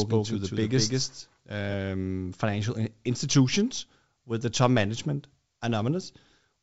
spoken to the biggest um, financial institutions with the top management anonymous,